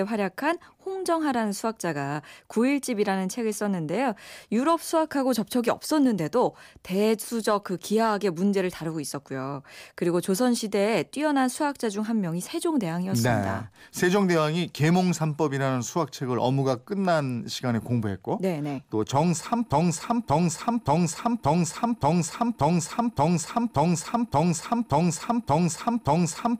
활약한 홍정하라는 수학자가 9일집이라는 책을 썼는데요. 유럽 수학하고 접촉이 없었는데도 대수적 그 기하학의 문제를 다루고 있었고요. 그리고 조선시대에 뛰어난 수학자 중 한 명이 세종대왕이었습니다. 네. 세종대왕이 계몽삼법이라는 수학책을 업무가 끝난 시간에 공부했고 네, 네. 또 정삼품